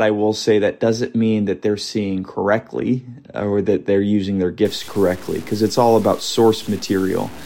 I will say that doesn't mean that they're seeing correctly or that they're using their gifts correctly, because it's all about source material.